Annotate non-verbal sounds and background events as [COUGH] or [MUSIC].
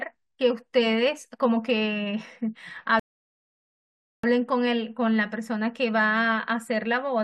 que ustedes como que [LAUGHS] hablen con el, con la persona que va a hacer la